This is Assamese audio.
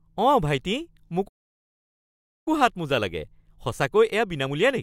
অঁ ভাইটি, মোকো হাতমোজা লাগে। সঁচাকৈ এয়া বিনামূলীয়া